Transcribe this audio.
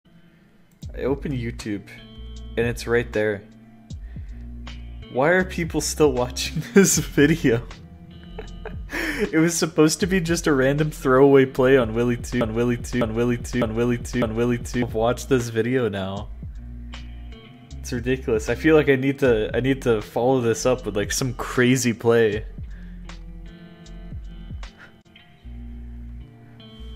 open YouTube and it's right there. Why are people still watching this video? it was supposed to be just a random throwaway play on Willy 2, have watched this video now. It's ridiculous. I feel like I need to I need to follow this up with like some crazy play.